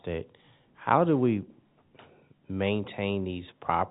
how do we maintain these properties